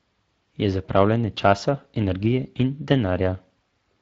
Je zapravljanje časa, energije in denarja.